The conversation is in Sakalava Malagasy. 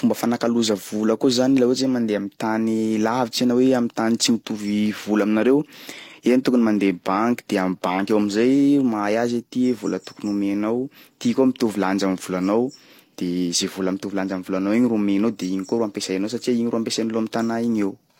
Fomba fanakaloza vola koa zany laha ohatsy hoe mandeha am'tany lavitsy iha na hoe am'tany tsy mitovy vola aminareo, iha tokony mandeha banky de am'banky eo am'zay ro mahay azy hoe ty e vola tokony omenao ty koa mitovy lanja am'volanao de zay vola mitovy lanja am'volanao igny ro omenao de igny koa ro ampiasainao satsia igny ro ampiasain'olo am'tanà igny eo.